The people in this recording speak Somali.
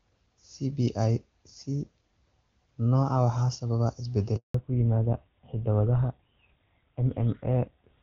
cblC nooca waxaa sababa isbeddellada ku yimaadda hidda-wadaha MMACHC.